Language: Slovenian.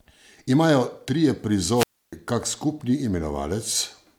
Imajo trije prizori kak skupni imenovalec?